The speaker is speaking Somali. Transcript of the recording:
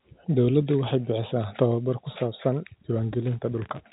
Dawladdu waxay bixisaa tababar ku saabsan diiwaangelinta dhulka.